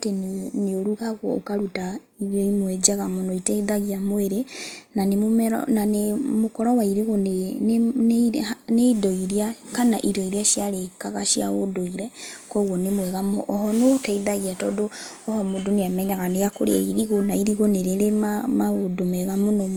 atĩ nĩ ũrugagwo ũkaruta irio imwe njega mũno na nĩĩteithagia mwĩrĩ. Na mũkũro wa irigu nĩ indo iria kana nĩ irio iria ciarĩkaga cia ũndũire, koguo nĩ mwega mũno. O ho nĩũteithagia tondũ oho mũndũ nĩamenyaga nĩekũrĩa irigu na irigũ nĩrĩrĩ maũndũ mega